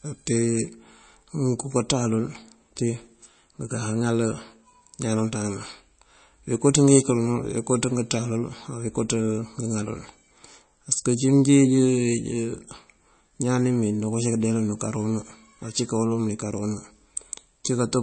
Átee ngonko kanţáalël tee ngënka ŋal iñaan ná mënţëndananun: ngënko ţí ngëyënkarël, ngënko ţí ngëënţáalul, ngënko ţí ngëŋalul. Pasëk uncí mëënjeej iñaan ní mee noka cí kadeelanu karo unú, ací káawëlin mëlik karo unú, ací